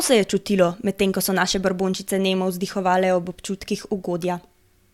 se je čutilo, medtem ko so naše brbončice nemo vzdihovale ob občutkih ugodja.